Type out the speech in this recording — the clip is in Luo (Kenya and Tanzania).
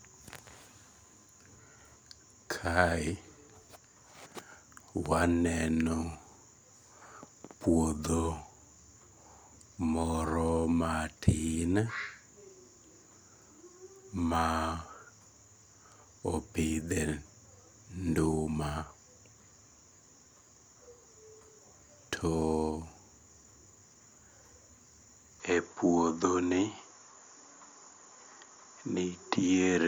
Kae waneno uodho moro matin ma opidhe nduma to epuodhoni nitiere